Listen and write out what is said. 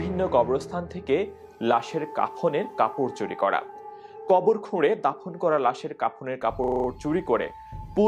বিভিন্ন কবরস্থান থেকে লাশের কাফনের কাপড় চুরি করা কবর খুঁড়ে দাফন করা লাশের কাফনের কাপড় চুরি করে